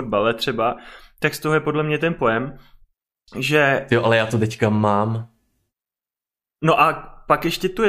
fotbale třeba, tak z toho je podle mě ten pojem, že... Jo, ale já to teďka mám. No a pak ještě tu je